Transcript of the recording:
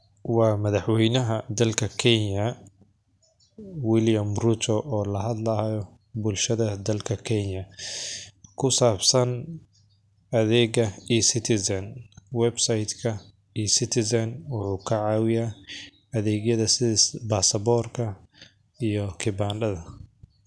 Waa madax weynaha dalka kenya oo lahadli haayo bulshada dadka kenya oo ku sabsan adeega ecitizan oo kacawiya sharciga.